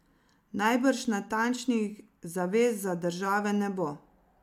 Najbrž natančnih zavez za države ne bo.